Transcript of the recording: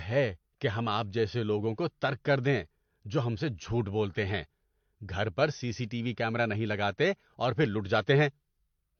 ہے کہ ہم آپ جیسے لوگوں کو ترک کر دیں جو ہم سے جھوٹ بولتے ہیں، گھر پر C C T V camera نہیں لگاتے اور پھر لٹ جاتے ہیں۔